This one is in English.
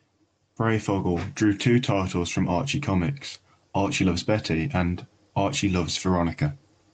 Breyfogle drew two titles for Archie Comics: "Archie loves Betty" and "Archie loves Veronica".